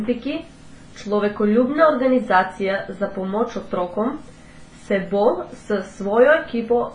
Olimpiki, človekoljubna organizacija za pomoč otrokom, se bo s svojo ekipo